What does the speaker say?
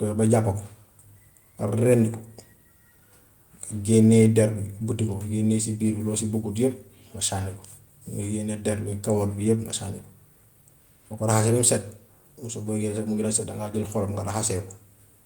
ko yoot ba jàppa ko, nga rendi ko, nga génnee der bi, butti ko, génnee si biir loo si buggut yëpp nga sànni ko, dangay génnee der bi kawar bi yëpp nga sànni ko. Boo ko raxasee ba mu set yow soo bëggee sax mun nga def si dangaa jël xorom nga raxasee ko